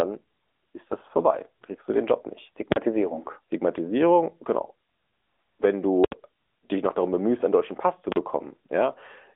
dann ist das vorbei. Kriegst du den Job nicht. Stigmatisierung. Stigmatisierung, genau. Wenn du dich noch darum bemühst, einen deutschen Pass zu bekommen, ja,